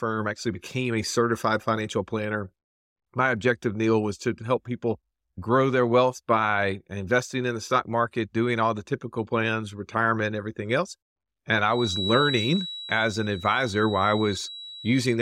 firm, actually became a certified financial planner. My objective, Neil, was to help people grow their wealth by investing in the stock market, doing all the typical plans, retirement, everything else. And I was learning as an advisor while I was using